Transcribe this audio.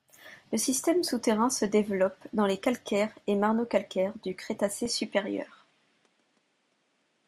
Le système souterrain se développe dans les calcaires et marno-calcaires du Crétacé supérieur.